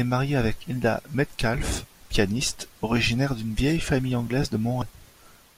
est marié avec Hilda Metcalfe, pianiste, originaire d'une vieille famille anglaise de Montréal.